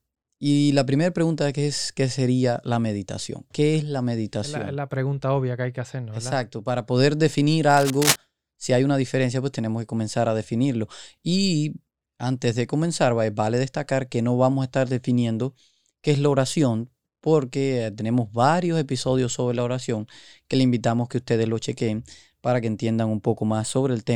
y la primera pregunta que es, ¿qué sería la meditación? ¿Qué es la meditación? Es la, pregunta obvia que hay que hacernos. Exacto, para poder definir algo, si hay una diferencia, pues tenemos que comenzar a definirlo. Y antes de comenzar, vale destacar que no vamos a estar definiendo qué es la oración, porque eh, tenemos varios episodios sobre la oración que le invitamos que ustedes lo chequen para que entiendan un poco más sobre el